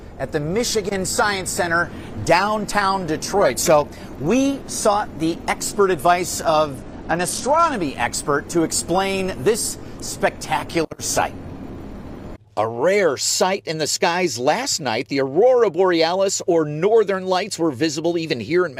at the Michigan Science Center downtown Detroit. So we sought the expert advice of an astronomy expert to explain this spectacular sight. A rare sight in the skies last night, the aurora borealis or northern lights were visible even here in